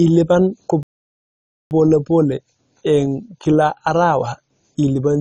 ilipan kopole pole eng kila arawaa